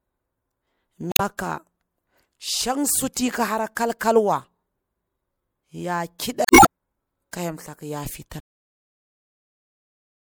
mi makka, shan suti hara kalkalwa ya ƙiɗari ka hyel thaku yafetira,